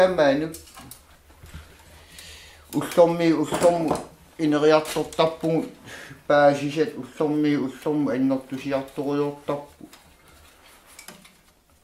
таамаанук уллорми уллорм инериартортарпугу паасисат уллорми уллорм аннертусиарторуйортарпу